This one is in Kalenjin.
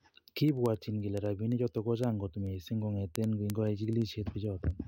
kipwotin kele rapinichoton ko chang kot missing kongeten ingoya chikilisiet pichoton.